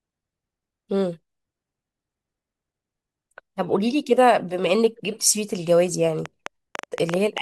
امم طب قولي لي كده بما انك جبت سيرة الجواز يعني اللي هي القي-